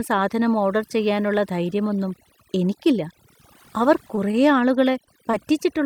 സാധനം ഓർഡർ ചെയ്യാനുള്ള ധൈര്യമൊന്നും എനിക്കില്ല; അവർ കുറെ ആളുകളെ പറ്റിച്ചിട്ടുള്ളതായി